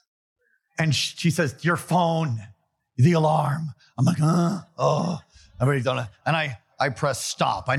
And she says, Your phone, the alarm. I'm like, uh, oh, I've already done it. And I, I press stop. I